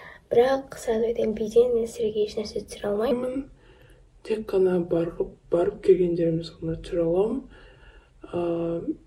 бірақ сразу айтайын биден мен сіздерге ешнәрсе түсіре алмаймын тек қана барып барып келгендерімізді ғана түсіре аламын